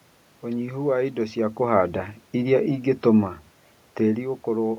ũnyihu wa indo cia kũhanda iria ingĩtũma tĩri ũkorũo